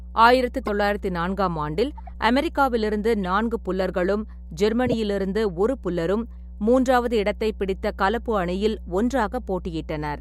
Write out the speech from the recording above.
ஆயிரத்து தொள்ளாயிரத்து நான்காம் ஆண்டில் அமெரிக்காவில் இருந்து நான்கு புல்லர்களும், ஜெர்மனியிலிருந்து ஒரு புல்லரும் மூன்றாவது இடத்தைப் பிடித்த கலப்பு அணியில் ஒன்றாகப் போட்டியிட்டனர்.